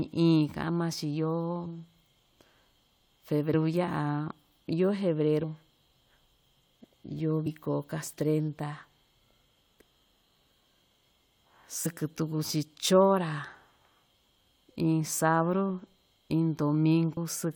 iin ka'a maa‑chi yoo febreru iya'a yoo febreru iyo viko kastendra sɨkɨ tuku‑chi chora iin sauru, iin ndominku